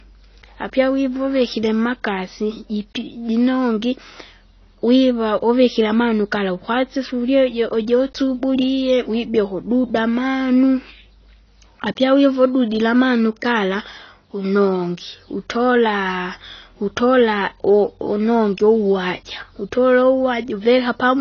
apya wivuvikele mmakasi, jipi jinongi, wiva uvikira amanu gala ukwasisulie jo ojusubulie wibie ukududa amanu, apya wiva ududile amanunu gala unongi utola, utola, u- unongi uwaja, utola uwaja uveka